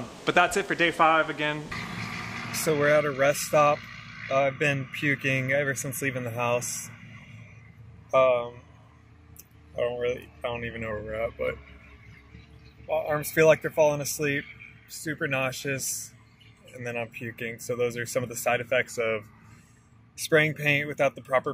but that's it for day five again. So we're at a rest stop uh, I've been puking ever since leaving the house. Um, I don't really, I don't even know where we're at, but arms feel like they're falling asleep, super nauseous, and then I'm puking. So those are some of the side effects of spraying paint without the proper